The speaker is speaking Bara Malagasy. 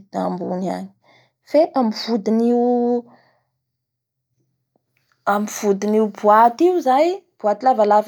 fe amin'ny vodin'io-amin'ny vodinio boite io zany, boite lavaava